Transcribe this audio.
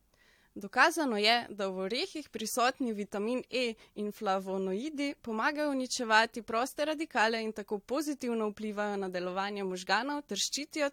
Dokazano je, da v orehih prisotni vitamin E in flavonoidi pomagajo uničevati proste radikale in tako pozitivno vplivajo na delovanje možganov ter ščitijo